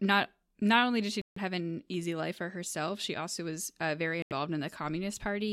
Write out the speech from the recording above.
not not only did she have an easy life for herself, she also was uh, very involved in the Communist Party